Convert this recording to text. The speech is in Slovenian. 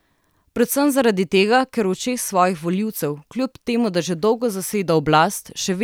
Predvsem zaradi tega, ker v očeh svojih volivcev, kljub temu da že dolgo zaseda oblast, še